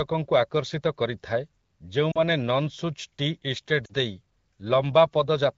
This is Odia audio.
ପର୍ଯ୍ୟଟକଙ୍କୁ ଆକର୍ଷିତ କରିଥାଏ ଯେଉଁମାନେ ନନ୍‌ସୁଚ୍ ଟି ଇଷ୍ଟେଟ୍ ଦେଇ ଲମ୍ବାପଦଯାତ୍ରାକରି